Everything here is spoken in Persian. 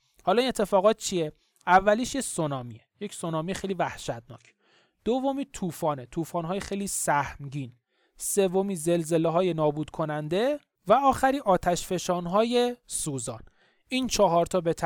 حالا این اتفاقات چیه اولیش یه سونامیه یک سونامی خیلی وحشتناک دومی طوفانه طوفان‌های خیلی سهمگین سومی زلزله های نابود کننده و آخری آتش فشان های سوزان این چهارتا به